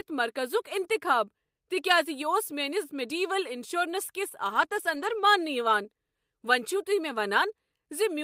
مرکزُک انتخاب تکیاز یہ اوس میٛٲنس میڈی ویل انشورنس كِس احاتس اندر مانٛنہٕ یوان۔ وۄنۍ چھو تُہۍ مےٚ ونان ز